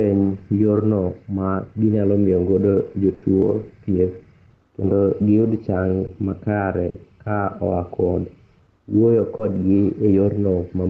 yorno maginyalo miyo godo jotuwo thieth kendo giyud chang makare ka oa kod wuoyo kodgi e yorno